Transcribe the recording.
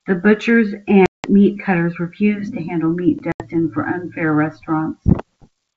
The butchers and meat cutters refused to handle meat destined for unfair restaurants.